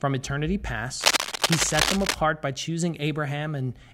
from eternity past. He set them apart by choosing Abraham, and,